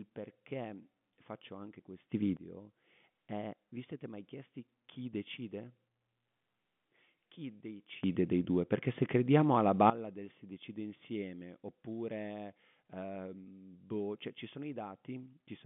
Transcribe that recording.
perché faccio anche questi video, è, vi siete mai chiesti chi decide? Chi decide dei due? Perché se crediamo alla balla del si decide insieme, oppure ehm, boh, cioè, ci, sono i dati, ci, sono